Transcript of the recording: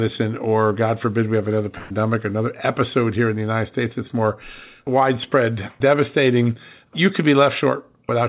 medicine, or God forbid we have another pandemic, another episode here in the United States that's more widespread, devastating, you could be left short without